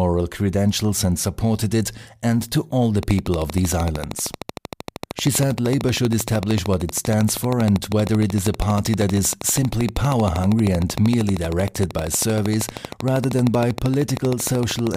moral credentials and supported it, and to all the people of these islands. She said Labour should establish what it stands for and whether it is a party that is simply power hungry and merely directed by service rather than by political, social,